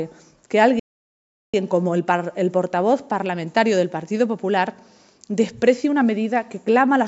que alguien como el, el portavoz parlamentario del Partido Popular desprecie una medida que clama a la